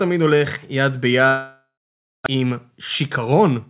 תמיד הולך יד ביד עם שיכרון,